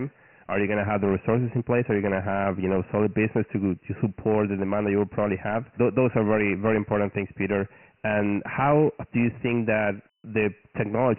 Are you going to have the resources in place? Are you going to have you know solid business to to support the demand that you will probably have? Th- those are very very important things, Peter. And how do you think that the technology